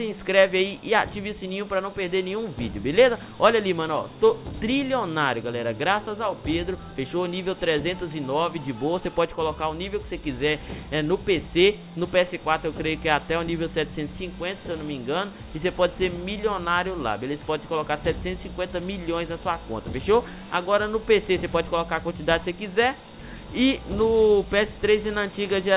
inscreve aí e ative o sininho para não perder nenhum vídeo, beleza? Olha ali, mano, ó, tô trilionário, galera, graças ao Pedro, fechou o nível 309 de boa, você pode colocar o nível que você quiser é, no PC, no PS4 eu creio que é até o nível 750, se eu não me engano, e você pode ser milionário lá, beleza? Você pode colocar 750 milhões na sua conta, fechou? Agora no PC você pode colocar a quantidade que você quiser, e no PS3 e na antiga